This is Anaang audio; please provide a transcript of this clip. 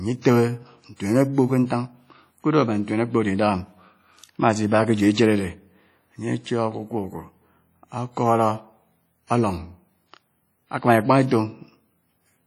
ányè tèbè ntuèn ákpo kè ntáng nkwudò ábá ntuén ákpo ádè idáhá m ámásí iná ké éyò éséd ádè ányè chòk kè ukwoko ákóló álóng ákámá ékpàng éto o